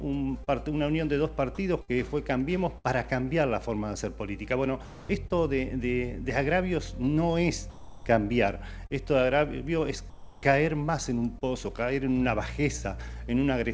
una unión de dos partidos que fue Cambiemos para cambiar la forma de hacer política. Bueno, esto de, agravios no es cambiar, esto de agravio es caer más en un pozo, caer en una bajeza, en una